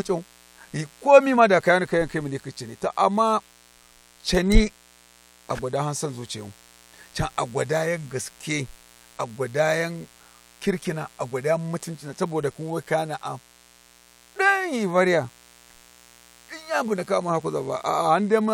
mucau ghi komima da kayani muna khin cani to amma a gwada han san zuci yayu can a gwada yan gaskiya a gwadayan kirkina a gwadaya yan kirkina a gwadayan mutuncina saboda khin we kayana`a din ghi ghu variya din yani bu ghu ndaka umma sai ma kuza va aa handai